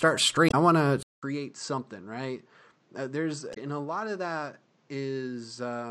start streaming i want to create something right uh, there's uh, and a lot of that is um,